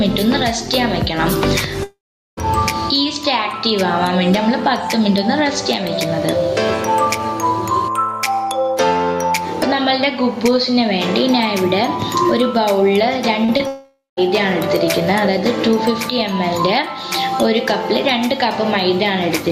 minute ഒന്ന് rest ചെയ്യാൻ വെക്കണം ഈസ്റ്റ് ആക്റ്റീവ് ആവാൻ വേണ്ടി നമ്മൾ പത്ത് മിനിറ്റ് ഒന്ന് റെസ്റ്റ് ചെയ്യാൻ വയ്ക്കുന്നത് നമ്മളുടെ ഗുബൂസിന് വേണ്ടി ഞാൻ ഇവിടെ ഒരു ബൗളിൽ രണ്ട് മൈദയാണ് എടുത്തിരിക്കുന്നത് അതായത് ടു ഫിഫ്റ്റി എം എല്ലിൻ്റെ ഒരു കപ്പിൽ രണ്ട് കപ്പ് മൈദയാണ്